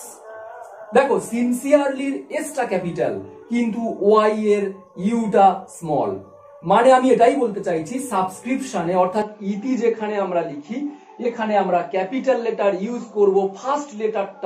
দেখো সিনসিয়ারলির এসটা ক্যাপিটাল কিন্তু ওয়াই এর ইউটা স্মল মানে আমি এটাই বলতে চাইছি সাবস্ক্রিপশনে অর্থাৎ ইতি e যেখানে আমরা লিখি এখানে আমরা ক্যাপিটাল লেটার ইউজ করব ফার্স্ট লেটারটা